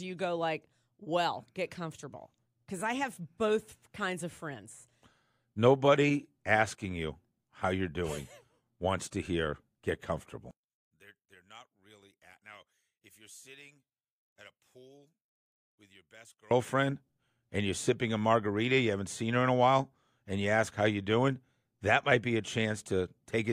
you go like, "Well, get comfortable." because I have both kinds of friends. Nobody asking you how you're doing wants to hear get comfortable. They're they're not really at now. If you're sitting at a pool with your best girlfriend and you're sipping a margarita, you haven't seen her in a while, and you ask how you doing, that might be a chance to take a